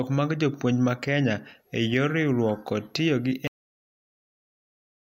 mag jopuonj ma Kenya eyor riakruok kod tiyo gi